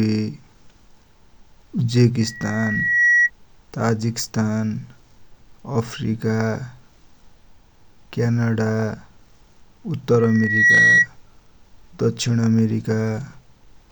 Benz, Lexus, Tesla, Dodge, Audi, Buick, अर्खा, Volvo, Cadillac, Chrysler, Land Rover, Lincoln, Porsche, Mini, Maserati, Alfa Romeo, Jaguar, Bentley, Ferrari, Lamborghini, Aston Martin, Polestar, फ़ायर्ड, ल्युक मोडेल, Bugatti, रुटोस्कार, लिवान, क्यानो।